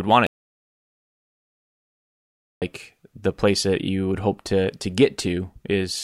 would want like the place that you would hope to to get to is